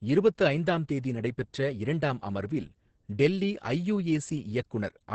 இருபத்து ஐந்தாம் தேதி நடைபெற்ற இரண்டாம் அமர்வில், டெல்லி ஐயூஏசி இயக்குநர்